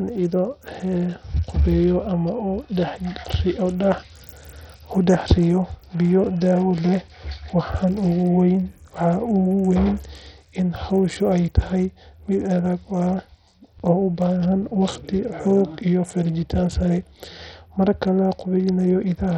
aan ido qubayo ama ku dhex ridayo biyo daawo leh waxaa ugu weyn in hawshu ay tahay mid adag oo u baahan waqti, xoog iyo feejignaan sare. Marka la qubaynayo idaha,